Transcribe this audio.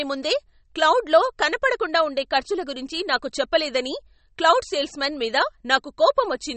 ముందే క్లౌడ్లో కనపడకుండా ఉండే ఖర్చుల గురించి నాకు చెప్పలేదని క్లౌడ్ సేల్స్మాన్ మీద నాకు కోపమొచ్చింది.